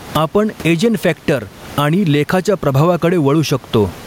आपण ऐजेनफॅक्टर आणि लेखाच्या प्रभावाकडे वळू शकतो.